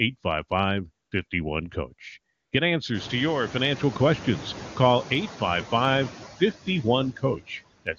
855 51 Coach. Get answers to your financial questions. Call 855 51 Coach. That's